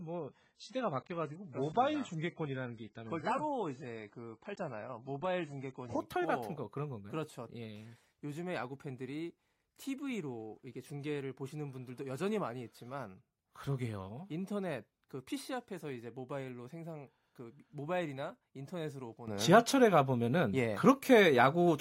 뭐 시대가 바뀌어가지고 그렇습니다. 모바일 중계권이라는 게 있다면서요? 그걸 따로 이제 그 팔잖아요. 모바일 중계권 이 포털 있고. 같은 거 그런 건가요? 그렇죠. 예. 요즘에 야구 팬들이 TV로 이게 중계를 보시는 분들도 여전히 많이 있지만 그러게요. 인터넷 그 PC 앞에서 이제 모바일로 생상 그 모바일이나 인터넷으로 보는 지하철에 가 보면은 예. 그렇게 야구